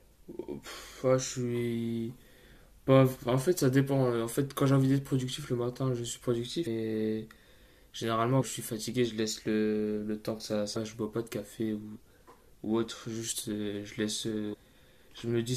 Oh, pff, ouais, je suis. pas- en fait, ça dépend. euh, En fait, quand j'ai envie d'être productif le matin, je suis productif, mais généralement, je suis fatigué, je laisse le, le temps que ça, ça passe, je bois pas de café ou, ou autre, juste euh, je laisse euh, Je me dis,